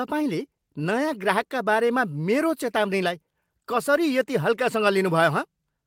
तपाईँले नयाँ ग्राहकका बारेमा मेरो चेतावनीलाई कसरी यति हल्कासँग लिनुभयो हँ?